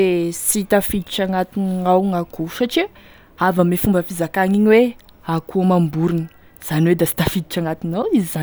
hoe sy tafiditra agnatinignao gn'akoho satria avy ame fomba fizakagny igny hoe akoho amam-borogny zany hoe da sy tafiditra agnatinignao izy zany,